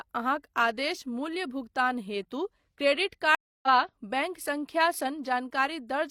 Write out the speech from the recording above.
अहाँक आदेश मूल्य भुगतान हेतु क्रेडिट कार्ड वा बैङ्क संख्या सन जानकारी दर्ज